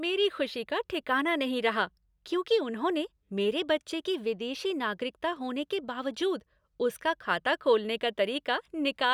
मेरी खुशी का ठिकाना नहीं रहा क्योंकि उन्होंने मेरे बच्चे की विदेशी नागरिकता होने के बावजूद उसका खाता खोलने का तरीका निकाल